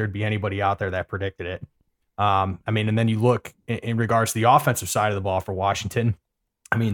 there'd be anybody out there that predicted it. Um, I mean, and then you look in, in, regards to the offensive side of the ball for Washington. I mean,